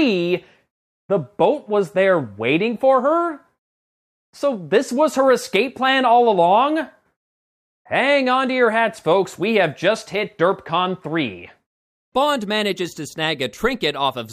three, the boat was there waiting for her? So this was her escape plan all along? Hang on to your hats, folks. We have just hit DerpCon 3. Bond manages to snag a trinket off of